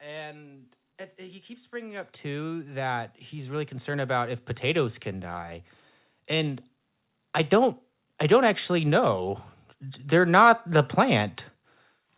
And it, it, he keeps bringing up too that he's really concerned about if potatoes can die. And I don't I don't actually know. They're not the plant